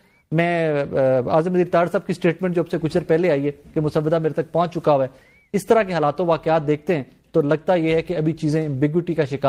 मैं आजम नजीर तार साहब की स्टेटमेंट जो अब से कुछ देर पहले आई है कि मुसवदा मेरे तक पहुँच चुका हुआ है इस तरह के हालातों वाक़ देखते हैं तो लगता यह है कि अभी चीज़ें एम्बिग्यूटी का शिकार